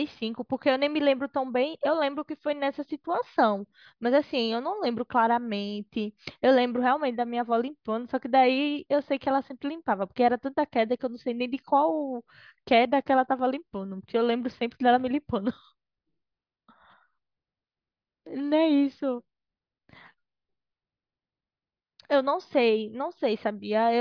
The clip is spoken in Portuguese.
cinco, porque eu nem me lembro tão bem. Eu lembro que foi nessa situação. Mas, assim, eu não lembro claramente. Eu lembro realmente da minha avó limpando, só que daí eu sei que ela sempre limpava, porque era tanta queda que eu não sei nem de qual queda que ela tava limpando, porque eu lembro sempre dela me limpando. Não é isso. Eu não sei, não sei, sabia?